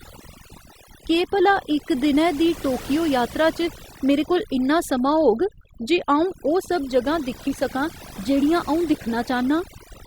केह् भला इक दिनै दी टोकियो यात्रा च मेरे कोल इन्ना समां होग जे अ'ऊं ओह् सब ज'गां दिक्खी सकां जेह्ड़ियां अ'ऊं दिक्खना चाह्न्नां ?